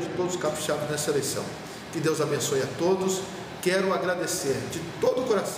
de todos os capixabas nessa eleição. Que Deus abençoe a todos. Quero agradecer de todo o coração